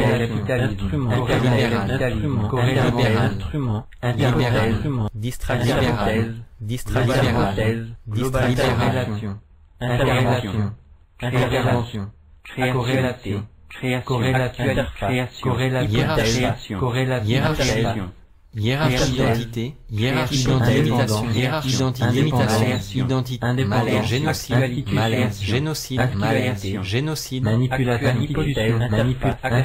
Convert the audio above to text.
intégration, intégration, intégration, intégration, Interrelation. Interrelation. Intervention. Corrélation. Corrélation. Corrélation. Corrélation. Hiérarchie hiérarchie identité, hiérarchie malaise, génocide, malaise, génocide, malaise, génocide, manipulation, malaise,